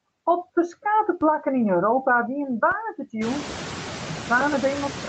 Op ferskate plakken yn Europa wiene woansdeitejûn spontane